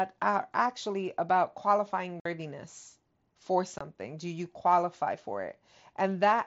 are actually about qualifying worthiness for something. Do you qualify for it? And that